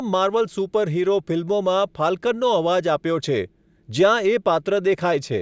Marvel superhero ફિલ્મોમાં ફાલ્કનનો અવાજ આપ્યો છે, જ્યાં એ પાત્ર દેખાય છે.